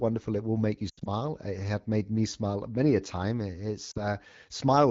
wonderful it will make you smile. It had made me smile many a time. It's uh, Smile